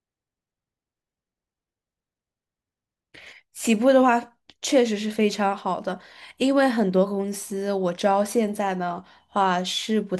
起步的话确实是非常好的，因为很多公司我知道现在的话是不